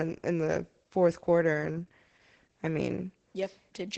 in, in, the fourth quarter. And I mean, yep.